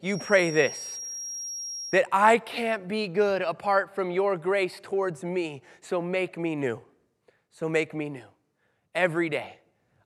you pray this that I can't be good apart from your grace towards me, so make me new. So make me new. Every day,